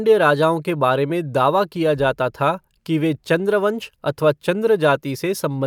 राजाओं के बारे में दावा किया जाता था कि वे चँद्र वंश अथवा चँद्र जाति से संबंधित